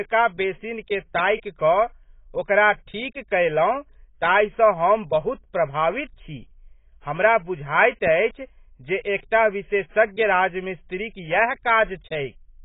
बेसिनकेँ ताकि कऽ ओकरा ठीक कयलहुँ ताहिसँ हम बहुत प्रभावित छी। हमरा बुझाइत अछि जे एकटा विशेषज्ञ राजमिस्त्रीक यैह काज छैक।